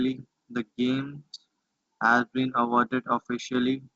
the games have been awarded official